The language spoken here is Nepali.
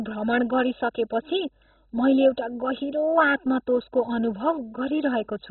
भ्रमण गरिसकेपछि मैले एउटा गहिरो आत्मतोषको अनुभव गरिरहेको छु।